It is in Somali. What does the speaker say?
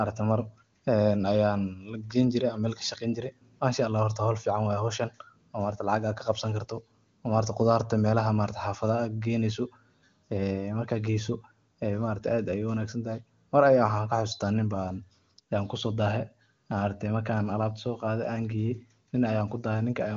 mar ayan geynjiray meel kashaqeyn jiray. Mashaallah horta wa howl fican o maragtay lacag ad kaqabsan karto o maragatay khudarta melaha xafadaha gageyneeso e marka geyso e maragtay ad aya u wanagsantahay mar aya waxan kaxasusta Nin ban kusodahay maragtay markan alabta soqaday on geeyi nin ayan